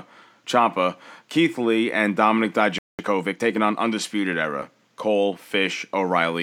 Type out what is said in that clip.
Ciampa, Keith Lee, and Dominik Dijakovic taking on Undisputed Era, Cole, Fish, O'Reilly,